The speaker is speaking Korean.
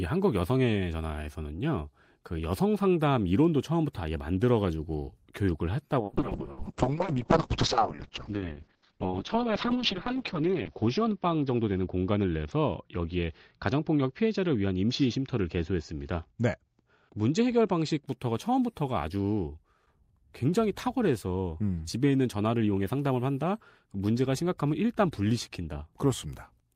한국 여성의 전화에서는요. 그 여성 상담 이론도 처음부터 아예 만들어가지고 교육을 했다고 하더라고요. 정말 밑바닥부터 쌓아 올렸죠. 네. 어, 처음에 사무실 한 켠에 고시원방 정도 되는 공간을 내서 여기에 가정폭력 피해자를 위한 임시 쉼터를 개소했습니다. 네. 문제 해결 방식부터가 처음부터가 아주 굉장히 탁월해서 음. 집에 있는 전화를 이용해 상담을 한다. 문제가 심각하면 일단 분리시킨다. 그렇습니다.